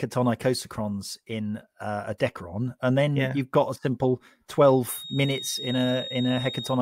hecaton icosacrons in uh, a decron, and then yeah. you've got a simple 12 minutes in a in a hecaton